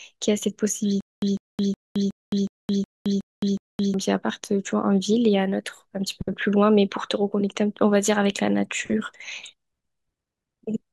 qui a cette possibilité-là. petit appart, tu vois, en ville et un autre un petit peu plus loin, mais pour te reconnecter, un peu, on va dire, avec la nature.